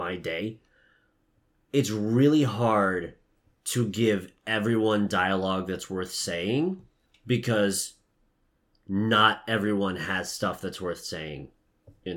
day. It's really hard to give everyone dialogue that's worth saying because not everyone has stuff that's worth saying in